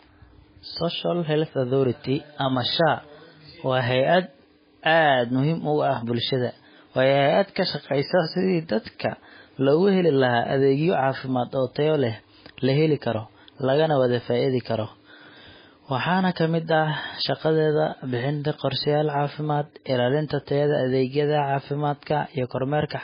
Social Health Authority, ama SHA, waa hay’ad aad muhiim ugu ah bulshada. Waa hay’ad ka shaqeysa sidii dadka loogu heli lahaa adeegyo caafimaad oo tayo leh, la heli karo, lagana wada faa’iidi karo. Waxaa ka mid ah shaqadeeda bixinta qorsheyaal caafimaad, ilaalinta tayada adeegyada caafimaadka, iyo kormeerka